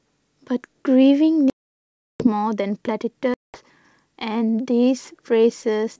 but grieving more than platitudes and these phrases